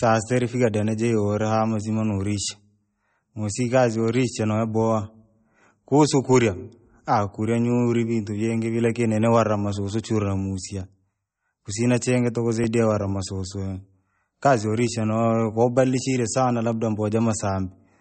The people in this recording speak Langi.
saa sita ifirire dinjowera haa mazima nolisha. Musikazi yorisha nayobaha, kuhusu kuriya kuriya nyuuri vintu vingi vira lakin newaria masusu chura namusia. Kusiina chingi tuku zaidi ya wari masusu, kazi yorisha noa kabadirishe sanaa labda mboga ja masombii,